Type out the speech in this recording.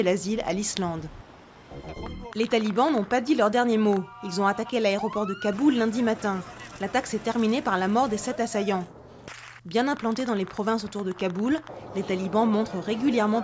l'asile à l'Islande. Les talibans n'ont pas dit leur dernier mot. Ils ont attaqué l'aéroport de Kaboul lundi matin. L'attaque s'est terminée par la mort des sept assaillants. Bien implantés dans les provinces autour de Kaboul, les talibans montrent régulièrement